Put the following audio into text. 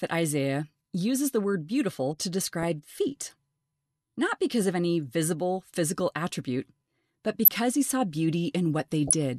Isaiah uses the word beautiful to describe feet, not because of any visible physical attribute, but because he saw beauty in what they did.